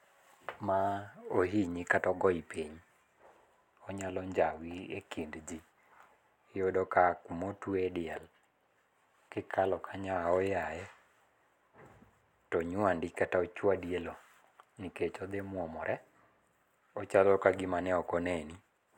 ma ohinyi kata ogoi piny, onyalo njawi e kind jii. Iyudo ka kumo twee diel kikalo kanyo aoyae, to nywandi kata ochwadi e lowo, nikech odhi mwomore, ochalo kagima ne okoneni.